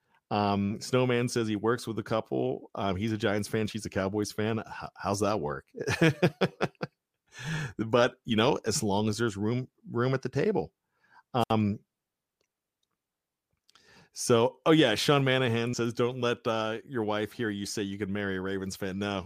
Um, Snowman says he works with a couple. Um, he's a Giants fan, she's a Cowboys fan. H- how's that work? but you know, as long as there's room room at the table. Um, so, oh yeah, Sean Manahan says, "Don't let uh, your wife hear you say you could marry a Ravens fan." No,